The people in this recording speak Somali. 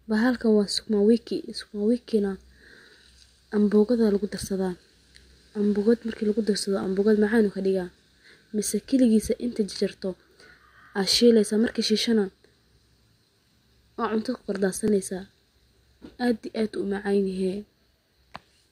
Waxan wa sukuma wiki oo ambogada lugudarsada marku lugudaro macan ayu kadiga mise kaligis aya inta jarjarto as shileysa marka shisho aya cuntada kukordarsaneysa aad iyo aad ayu umacanyehe.